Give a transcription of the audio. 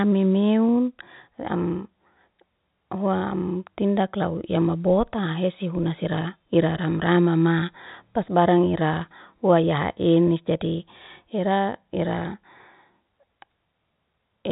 rami mewun, am hua tindak lau yama bota hesi huna sira ira ram rama ma. Pas barang ira huia yaa enis jadi ira ira